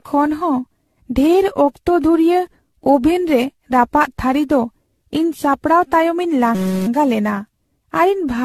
ᱠᱷᱚᱱ ᱦᱚᱸ ᱰᱷᱮᱨ ᱚᱠᱛᱚ ᱫᱷᱩᱨᱭᱟᱹ ᱳᱵᱷᱮᱱ ᱨᱮ ᱨᱟᱯᱟᱜ ᱛᱷᱟᱹᱨᱤ ᱫᱚ ᱤᱧ ᱥᱟᱯᱲᱟᱣ ᱛᱟᱭᱚᱢᱤᱧ ᱞᱟᱸᱜᱟ ᱞᱮᱱᱟ ᱟᱨᱤᱧ